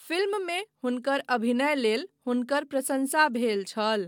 फिल्ममे हुनकर अभिनय लेल हुनकर प्रशंसा भेल छल।